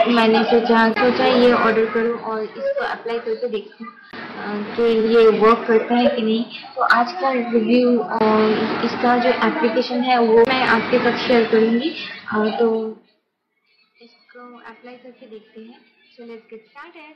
मैंने सोचा सोचा ये ऑर्डर करूँ और इसको अप्लाई करके देखूँ के ये वर्क करता है कि नहीं तो आज का रिव्यू इसका जो एप्लीकेशन है वो मैं आपके साथ शेयर करूँगी तो इसको अप्लाई करके देखते हैं सो लेट्स गेट स्टार्ट है